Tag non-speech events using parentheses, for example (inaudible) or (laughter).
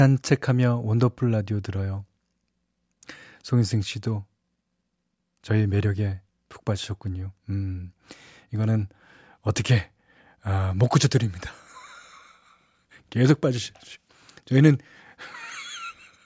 산책하며 원더풀 라디오 들어요. 송인승 씨도 저희 매력에 푹 빠지셨군요. 음, 이거는 어떻게 아, 못 고쳐드립니다. (laughs) 계속 빠지십시오. 저희는